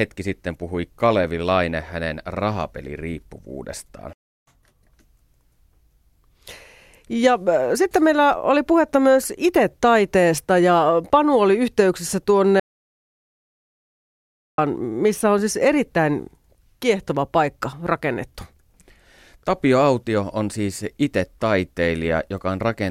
hetki sitten puhui Kalevi Laine hänen rahapeliriippuvuudestaan. Ja äh, sitten meillä oli puhetta myös itse taiteesta ja Panu oli yhteyksissä tuonne missä on siis erittäin kiehtova paikka rakennettu. Tapio Autio on siis itse taiteilija, joka on rakentanut